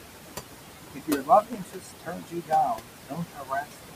If your love interest turns you down, don't harass them.